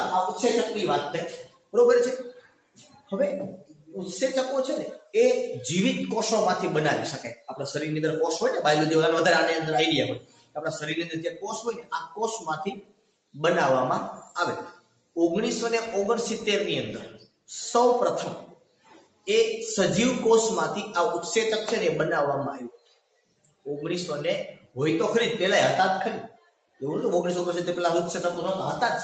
આ ઉત્સેચકની વાત થઈ બરોબર છે હવે ઉત્સેચકો છે ને એ જીવિત કોષોમાંથી બનાવી શકાય આપણા શરીરની અંદર કોષ હોય ને બાયોલોજી વધારે આની અંદર આઈડિયા હોય આપણા શરીરની અંદર જે કોષ હોય ને આ કોષમાંથી બનાવવામાં આવે ઓગણીસો ને ઓગણસિત્તેરની અંદર સૌ પ્રથમ એ સજીવ કોષમાંથી આ ઉત્સેચક છે ને બનાવવામાં આવ્યું ઓગણીસો ને હોય તો ખરી પહેલા હતા જ ખરી એવું નતું ઓગણીસો ઓગણસિત્તેર પેલા ઉત્સેચકો નહોતા હતા જ